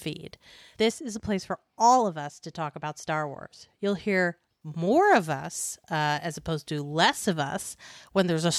feed. This is a place for all of us to talk about Star Wars. You'll hear more of us uh, as opposed to less of us when there's a